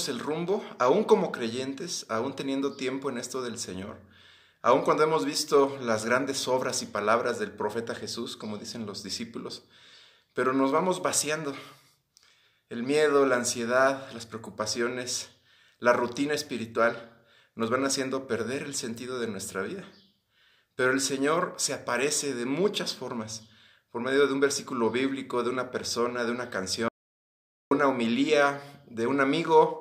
el rumbo, aún como creyentes, aún teniendo tiempo en esto del Señor, aún cuando hemos visto las grandes obras y palabras del profeta Jesús, como dicen los discípulos, pero nos vamos vaciando, el miedo, la ansiedad, las preocupaciones, la rutina espiritual nos van haciendo perder el sentido de nuestra vida. Pero el Señor se aparece de muchas formas, por medio de un versículo bíblico, de una persona, de una canción, una homilía, de un amigo.